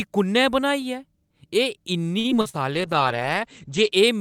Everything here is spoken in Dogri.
कु'न्नै बनाई ऐ? एह् इन्नी मसालेदार ऐ जे एह्